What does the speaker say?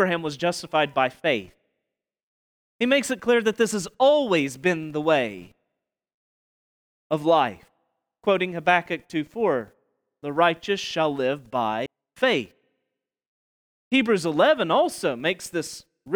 Abraham was justified by faith. He makes it clear that this has always been the way of life. Quoting Habakkuk 2 4, the righteous shall live by faith. Hebrews 11 also makes this